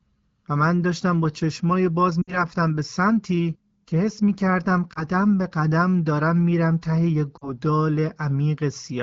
و من داشتم با چشمای باز میرفتم به سمتی که حس می کردم قدم به قدم دارم میرم ته گودال عمیق سیاه